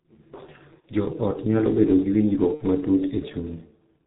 Jo ot nyalo bedo gi winjruok matut e chuny